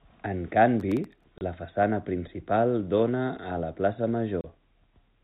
En canvi, la façana principal dóna a la Plaça Major.